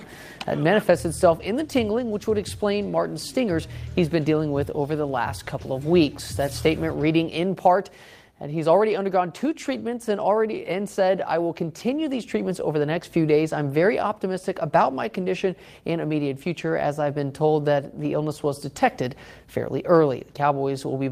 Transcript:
That manifests itself in the tingling, which would explain Martin's stingers he's been dealing with over the last couple of weeks. That statement reading in part, and he's already undergone two treatments and already and said I will continue these treatments over the next few days. I'm very optimistic about my condition and immediate future as I've been told that the illness was detected fairly early. The Cowboys will be